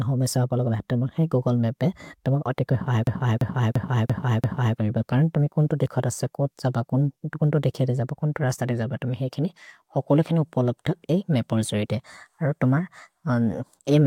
हुमे सहकलग भेह्तमोन् हेइ गूग्ले मप् ए तुम्ह ओतेको अय परिब करुन् तुम्हि कुन्तु देख तस कोत् जब कुन्तु देखे दे जब, कुन्तु रस्त दे जब तुम्हि हेकिनि होकोले किनि उपलब्ध हेइ मप् अर् जोइते अर् तुम्ह ए